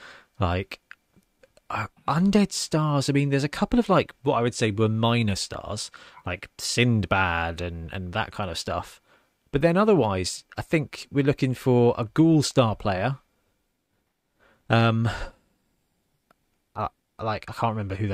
Like uh, undead stars. I mean, there's a couple of like what I would say were minor stars, like Sindbad and and that kind of stuff. But then otherwise, I think we're looking for a ghoul star player. Um, I, like I can't remember who